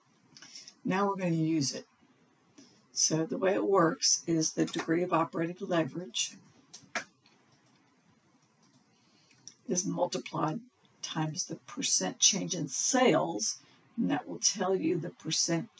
Now we're going to use it. So the way it works is the degree of operating leverage is multiplied times the percent change in sales and that will tell you the percent